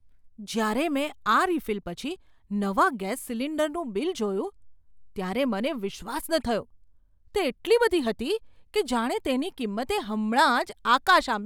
જ્યારે મેં આ રિફિલ પછી નવા ગેસ સિલિન્ડરનું બિલ જોયું ત્યારે મને વિશ્વાસ ન થયો. તે એટલી બધી હતી કે જાણે તેની કિંમતે હમણાં જ આકાશ